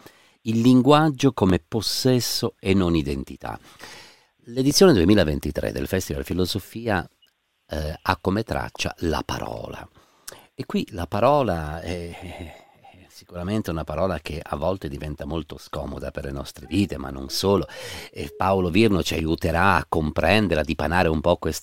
il linguaggio come possesso e non identità. L'edizione 2023 del Festival Filosofia eh, ha come traccia la parola. E qui la parola è Sicuramente una parola che a volte diventa molto scomoda per le nostre vite, ma non solo. E Paolo Virno ci aiuterà a comprendere, a dipanare un po' questa